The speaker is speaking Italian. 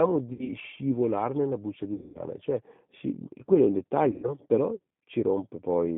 di scivolare nella buccia di banana, cioè, si, quello è un dettaglio, però ci rompe poi